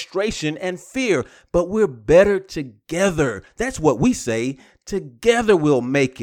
frustration and fear but we're better together that's what we say together we'll make